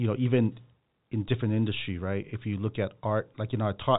you know even in different industry, right? If you look at art, like you know, I taught